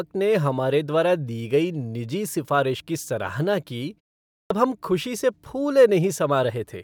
ने हमारे द्वारा दी गई निजी सिफ़ारिश की सराहना की तब हम ख़ुशी से फूले नहीं समा रहे थे।